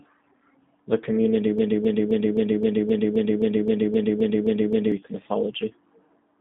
The community was Greek mythology.